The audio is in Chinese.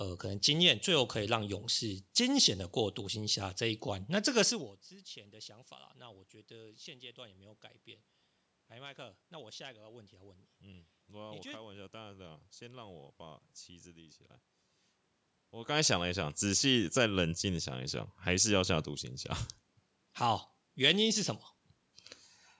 呃，可能经验最后可以让勇士惊险的过独行侠这一关。那这个是我之前的想法啦，那我觉得现阶段也没有改变。哎，麦克，那我下一个问题要问你。嗯，我我开玩笑，当然的，先让我把旗子立起来。我刚才想了一想，仔细再冷静的想一想，还是要下独行侠。好，原因是什么？